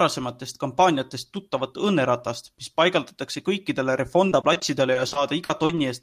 varasematest kampaaniatest tuttavat õnneratast, mis paigaldatakse kõikidele Refonda platsidele ja saada iga tonni eest